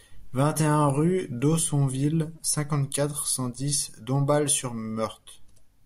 vingt et un rue d'Haussonville, cinquante-quatre, cent dix, Dombasle-sur-Meurthe